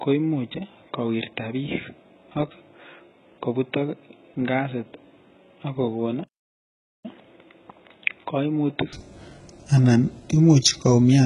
koimuch kowirta biik ak kobutok ngasit ak kogon kaimutik anan imuch koumian